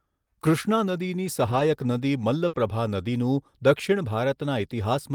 કૃષ્ણા નદીની સહાયક નદી મલ્લપ્રભા નદીનું દક્ષિણ ભારતના ઈતિહાસમાં